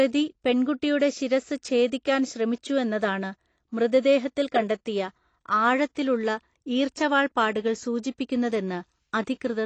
പ്രതി പെൺകുട്ടിയുടെ ശിരസ്സ് ഛേദിക്കാൻ ശ്രമിച്ചു എന്നതാണ് മൃതദേഹത്തിൽ കണ്ടെത്തിയ ആഴത്തിലുള്ള ഈര്‍ച്ചവാള്‍ പാടുകൾ സൂചിപ്പിക്കുന്നതെന്ന് അധികൃതർ